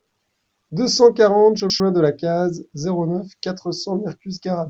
deux cent quarante chemin de la Caze, zéro neuf, quatre cents Mercus-Garrabet